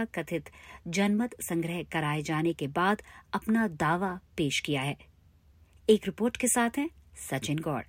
कथित जनमत संग्रह कराए जाने के बाद अपना दावा पेश किया है एक रिपोर्ट के साथ है सचिन गौड़